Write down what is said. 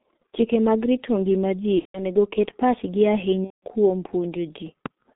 Chike mag rito ngima ji onego oket pachgi ahinya kuom puonjo ji.